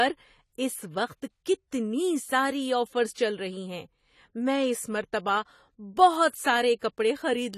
پر اس وقت کتنی ساری آفرز چل رہی ہیں۔ میں اس مرتبہ بہت سارے کپڑے خرید